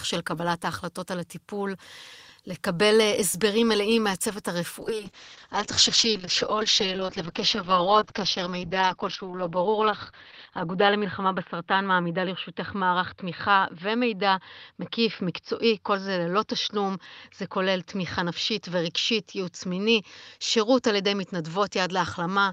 של קבלת ההחלטות על הטיפול, לקבל uh, הסברים מלאים מהצוות הרפואי, אל תחששי לשאול שאלות, לבקש הבהרות כאשר מידע כלשהו לא ברור לך. האגודה למלחמה בסרטן מעמידה לרשותך מערך תמיכה ומידע מקיף, מקצועי, כל זה ללא תשלום. זה כולל תמיכה נפשית ורגשית, ייעוץ מיני, שירות על ידי מתנדבות יד להחלמה.